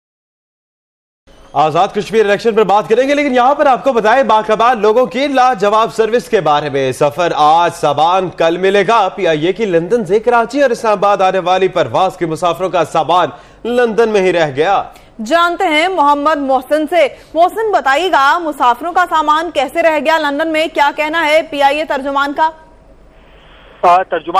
Azad Kashmir election پر بات کریں گے لیکن یہاں پر آپ کو بتائیں باقبال لوگوں کی لاجواب سروس کے بارے میں سفر آج کل ملے گا پی آئی اے کی لندن سے کراچی اور اسلام آباد آنے والی پرواز کے مسافروں کا سامان لندن میں ہی رہ گیا جانتے ہیں محمد محسن سے محسن بتائیے گا مسافروں کا سامان کیسے رہ گیا لندن میں کیا کہنا ہے پی آئی اے ترجمان کا ترجمان